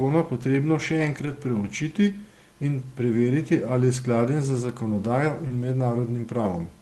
zakona potrebno še enkrat preučiti in preveriti ali je skladen z zakonodajo in mednarodnim pravom.